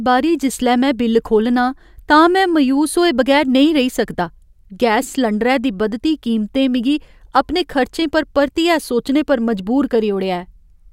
बारी जिसलै में बिल्ल खोह्लना आं, तां में मायूस होए बगैर नेईं रेही सकदा। गैस सलैंडरै दी बधदी कीमतें मिगी अपने खर्चें पर परतियै सोचने पर मजबूर करी ओड़ेआ ऐ।